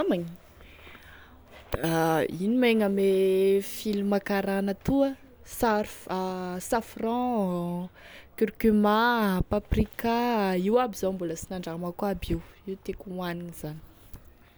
da ino mein ame film karana toa, sarf- safran, curcuma, paprika io aby zany mbola sy nandramako io, tiako hoanigny zany.